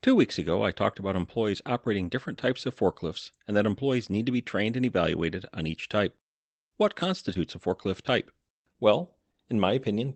Two weeks ago, I talked about employees operating different types of forklifts and that employees need to be trained and evaluated on each type. What constitutes a forklift type? Well, in my opinion,